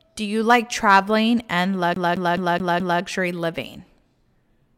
Do you like traveling and luxury living?